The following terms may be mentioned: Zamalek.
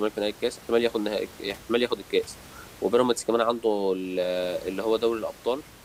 الزمالك في نهائي الكاس احتمال ياخد نهائي احتمال ياخد الكاس وبيراميدز كمان عنده ال- اللي هو دوري الابطال